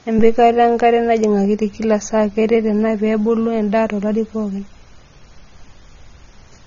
Empikata enkare najing' akiti kila saa, keret ena pee ebulu endaa tolari pookin.